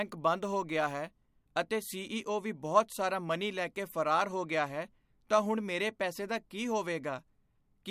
ਬੰਦ ਹੋ ਗਿਆ ਹੈ ਅਤੇ ਸੀ.ਈ.ਓ. ਵੀ ਬਹੁਤ ਸਾਰਾ ਮਨੀ ਲੈ ਕੇ ਫਰਾਰ ਹੋ ਗਿਆ ਹੈ ਤਾਂ ਹੁਣ ਮੇਰੇ ਪੈਸੇ ਦਾ ਕੀ ਹੋਵੇਗਾ? ਕੀ